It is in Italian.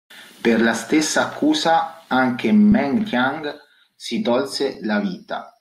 Per la stessa accusa, anche Meng Tian si tolse la vita.